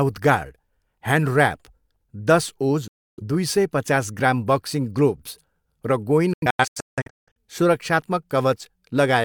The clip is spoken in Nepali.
माउथगार्ड, ह्यान्ड ऱ्याप, दस ओज दुई सय पचास ग्राम बक्सिङ ग्लोभ्स र ग्रोइन गार्डसहित सुरक्षात्मक कवच लगाएका